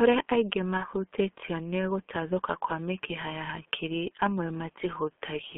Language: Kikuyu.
Kũrĩa aingĩ a arĩa mahutĩtio nĩ gũtathũka kwa mĩkiha ya hakiri, amwe matihutagio